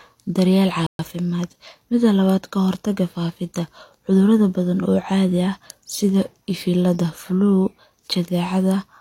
daryeel caafimaad. mida labaad ka hortaga faafidda cudurrada badan oo caadi ah sida ifilada flu, jadeecada,